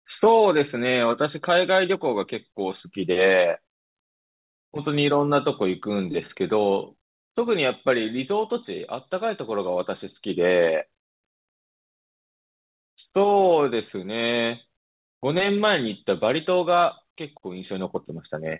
そうですね。私、海外旅行が結構好きで、本当にいろんなとこ行くんですけど、特にやっぱりリゾート地、あったかいところが私好きで、そうですね。5年前に行ったバリ島が結構印象に残ってましたね。